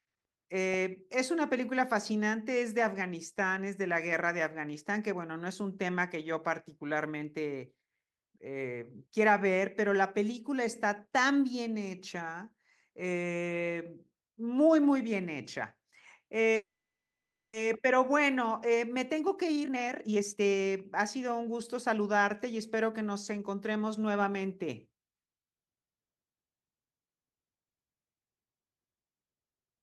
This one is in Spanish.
Eh, es una película fascinante, es de Afganistán, es de la guerra de Afganistán, que bueno, no es un tema que yo particularmente eh, quiera ver, pero la película está tan bien hecha, eh, muy, muy bien hecha. Eh, pero bueno, eh, me tengo que ir, Ner, y este ha sido un gusto saludarte y espero que nos encontremos nuevamente.